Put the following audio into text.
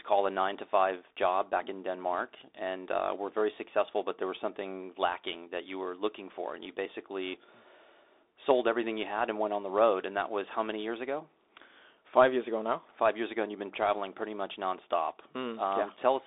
call a nine to five job back in Denmark, and uh, were very successful, but there was something lacking that you were looking for, and you basically sold everything you had and went on the road. And that was how many years ago? Five years ago now. Five years ago, and you've been traveling pretty much nonstop. Mm, um, yeah. Tell us